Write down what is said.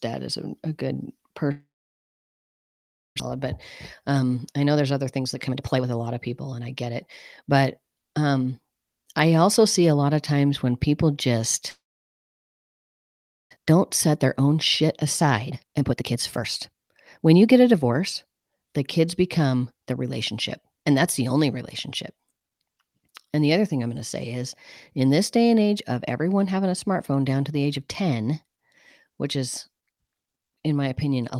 dad is a, a, good person solid, but um, I know there's other things that come into play with a lot of people and I get it. But um, I also see a lot of times when people just don't set their own shit aside and put the kids first. When you get a divorce, the kids become the relationship, and that's the only relationship. And the other thing I'm going to say is in this day and age of everyone having a smartphone down to the age of 10, which is, in my opinion, a